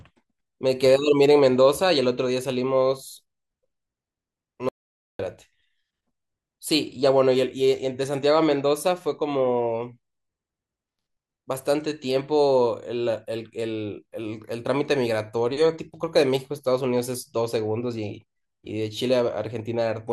Me quedé a dormir en Mendoza y el otro día salimos... No, espérate. Sí, ya bueno, y, el, y el de Santiago a Mendoza fue como bastante tiempo el, el, el, el, el trámite migratorio, tipo creo que de México a Estados Unidos es dos segundos y, y de Chile a Argentina era